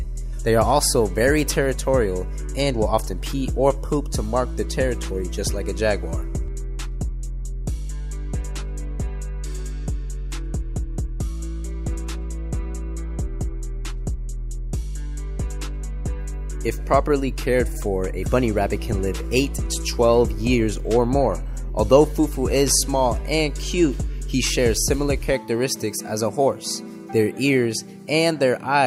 They are also very territorial and will often pee or poop to mark their territory just like a jaguar. If properly cared for, a bunny rabbit can live 8 to 12 years or more. Although Foo Foo is small and cute, he shares similar characteristics as a horse. Their ears and their